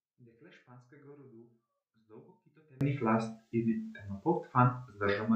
Dekle španskega rodu, z dolgo kito temnih las, in temnopolt fant z držo